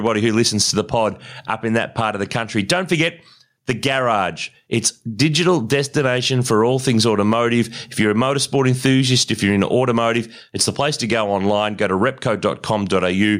everybody who listens to the pod up in that part of the country. Don't forget the garage it's digital destination for all things automotive. If you're a motorsport enthusiast, if you're into automotive, it's the place to go online. Go to repco.com.au